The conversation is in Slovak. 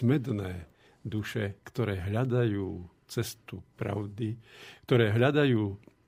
smedné duše, ktoré hľadajú cestu pravdy, ktoré hľadajú